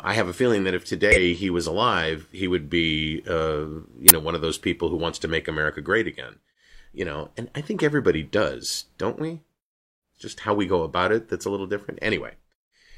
I have a feeling that if today he was alive, he would be, uh, you know, one of those people who wants to make America great again. You know, and I think everybody does, don't we? Just how we go about it that's a little different. Anyway,